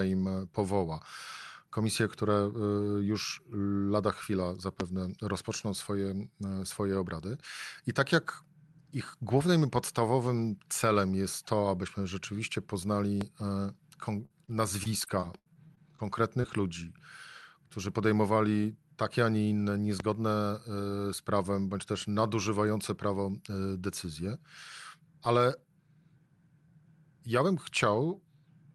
Sejm powoła komisje, które e, już lada chwila zapewne rozpoczną swoje, e, swoje obrady. I tak jak ich głównym i podstawowym celem jest to, abyśmy rzeczywiście poznali e, nazwiska konkretnych ludzi, którzy podejmowali takie, a nie inne niezgodne z prawem, bądź też nadużywające prawo decyzje. Ale ja bym chciał